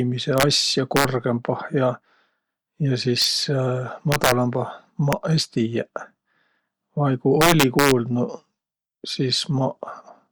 kiimise asja korgõmbah ja, ja sis madalambah maq es tiiäq. Vai ku olli kuuldnuq, sis maq